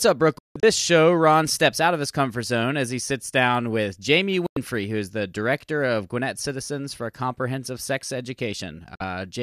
up, Brookwood? This show, Ron steps out of his comfort zone as he sits down with Jamie Winfrey, who's the director of Gwinnett Citizens for Comprehensive Sex Education. Uh,